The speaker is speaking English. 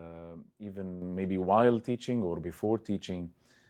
uh, even maybe while teaching or before teaching,